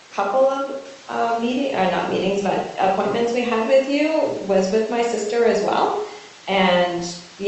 couple of uh, meeting, uh, not meetings, but appointments we had with you was with my sister as well. And